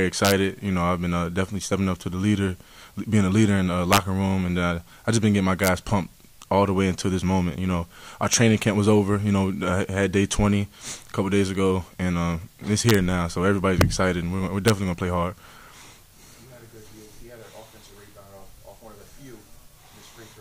excited. You know, I've been uh, definitely stepping up to the leader, being a leader in the uh, locker room, and uh, I just been getting my guys pumped all the way until this moment. You know, our training camp was over. You know, I had day 20 a couple days ago, and uh, it's here now. So everybody's excited, and we're, we're definitely gonna play hard.